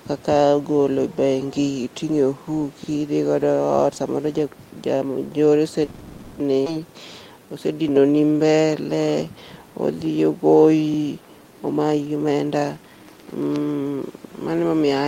kaka golo e bengi iting'o e ofuki idhi godoe ot. Samoro ja njore ose neni, ose dinoni mbele, odhi ogoyi, omayi omenda. Mmh, mano emomiyo